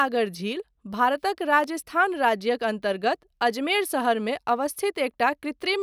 सागर झील भारतक राजस्थान राज्यक अन्तर्गत अजमेर शहरमे अवस्थित एकटा कृत्रिम